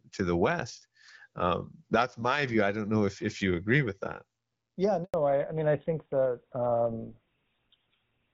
to the West. Um, that's my view. I don't know if if you agree with that. Yeah. No. I, I mean, I think that. Um,